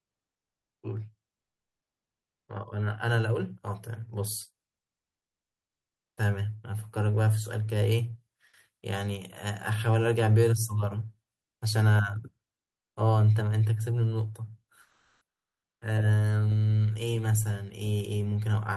قول. اه، انا انا اللي اقول اه تمام بص تمام هفكرك بقى في سؤال كده ايه يعني آه، احاول ارجع بيا للصدارة عشان أ- اه انت انت كسبني النقطة أم... ايه مثلا ايه ايه ممكن اوقعك